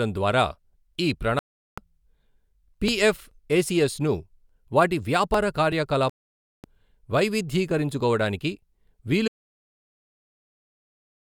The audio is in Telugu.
ద్వారా, ఈ ప్రణాళిక పిఎఫ్ఎసిఎస్ ను వాటి వ్యాపార కార్యకలాపాలను వైవిధ్యీకరించుకోవడానికి వీలు